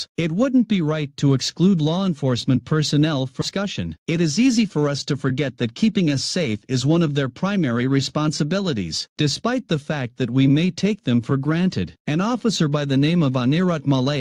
it wouldn't be right to exclude law enforcement personnel from discussion. It is easy for us to forget that keeping us safe is one of their primary responsibilities, despite the fact that we may take them for granted. An officer by the name of Anirat Malay